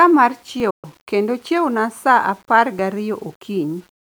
mar chiewo kendo chiewna saa apar gariyo okinyi